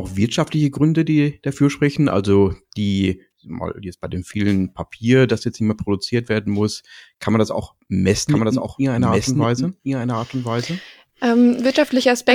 auch wirtschaftliche Gründe, die dafür sprechen? Also die mal jetzt bei dem vielen Papier, das jetzt nicht mehr produziert werden muss, kann man das auch messen in irgendeiner Art und Weise? Ähm, wirtschaftliche